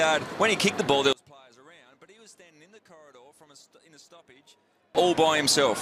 when he kicked the ball, there was players around, but he was standing in the corridor from a in a stoppage all by himself.